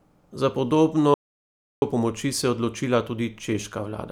Za podobno pomoči se je odločila tudi češka vlada.